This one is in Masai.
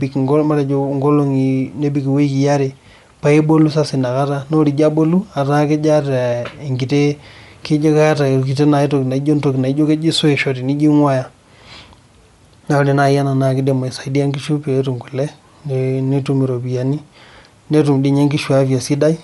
work as a farmer because the cows cannot travel long again and also helps you when